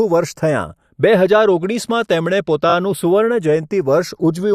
વર્ષ થયાં. બે હજાર ઓગણીસમાં તેમણે પોતાનું સુવર્ણ જયંતી વર્ષ ઉજવ્યું